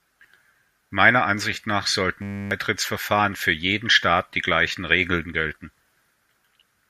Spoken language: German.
Meiner Ansicht nach sollten Beitrittsverfahren für jeden Staat die gleichen Regeln gelten.